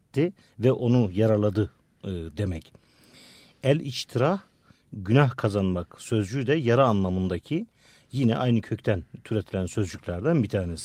etti ve onu yaraladı e, demek. El içtirah günah kazanmak sözcüğü de yara anlamındaki yine aynı kökten türetilen sözcüklerden bir tanesi.